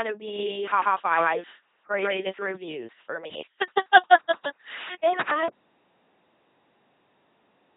to be top five greatest reviews for me. and I, love